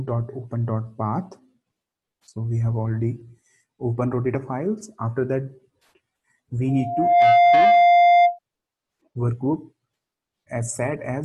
workbook.open.path so we have already open raw data files after that we need to active workbook as set as